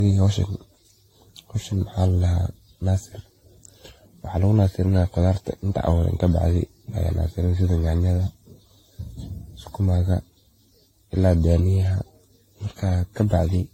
howshan, howshan waxa ladaha nasiriin waxa lugunasiriya qudarta inta aburin kabacdi aya nasiriney sida yanyada, sukumaga ila daniyaha marka kabacdi